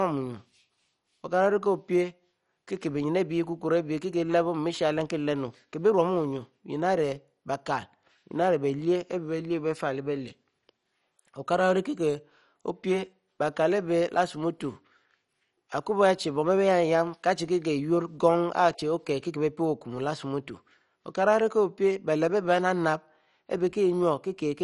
rumbunnu, okara ori kp pie beynnu, okara rumu buynnu, okara ori ko pie kie beynne kielebo muisheh leh kile nu, kibie, ari bielyieh ari bie abie mu ari lyiel afieh lebirhy kara opie bie kileh ari isumutu ikobo arichie, bon bie yin yin kie chie chie yurro gon ori kieh chie ori leh isumutu okara ori ko pie, bie lepb, eribie kie inyuo kie